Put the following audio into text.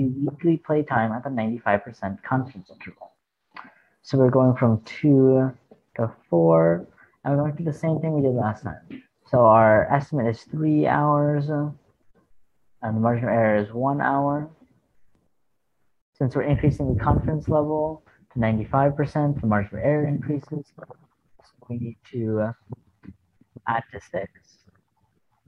weekly play time at the 95% conference interval. So we're going from two to four, and we're going to do the same thing we did last time. So our estimate is three hours, and the margin of error is one hour. Since we're increasing the conference level, 95%, the margin of error increases. So we need to uh, add to 6.